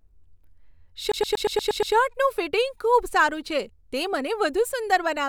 શર્ટનું fitting ખૂબ સારું છે. તે મને વધુ સુંદર બનાવે